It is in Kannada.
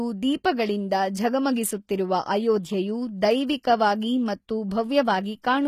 ದೀಪಗಳಿಂದ ಝಗಮಗಿಸುತ್ತಿರುವ ಅಯೋಧ್ಯೆಯು ದೈವಿಕವಾಗಿ ಮತ್ತು ಭವ್ಯವಾಗಿ